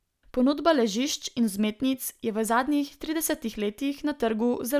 Ponudba ležišč in vzmetnic je v zadnjih tridesetih letih na trgu